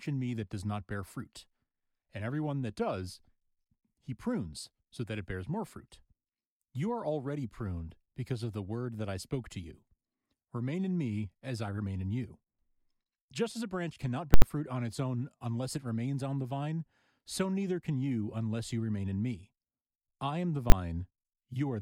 in me that does not bear fruit, and every one that does, he prunes so that it bears more fruit. You are already pruned because of the word that I spoke to you. Remain in me as I remain in you. Just as a branch cannot bear fruit on its own unless it remains on the vine, so neither can you unless you remain in me. I am the vine, you are